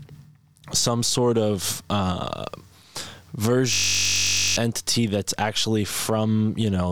some sort of uh, version entity that's actually from you know